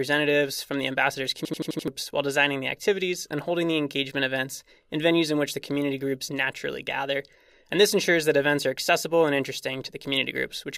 representatives from the ambassadors' community groups while designing the activities and holding the engagement events in venues in which the community groups naturally gather. And this ensures that events are accessible and interesting to the community groups, which